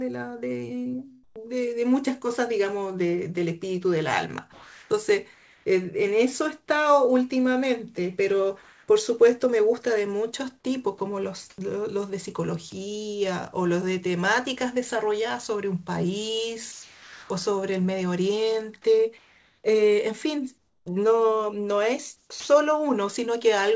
de la de, de, de muchas cosas, digamos, de- del espíritu del alma. Entonces, en en eso he estado últimamente, pero por supuesto, me gusta de muchos tipos, como los, lo- los de psicología o los de temáticas desarrolladas sobre un país o sobre el Medio Oriente. Eh, en fin, no, no es solo uno, sino que algo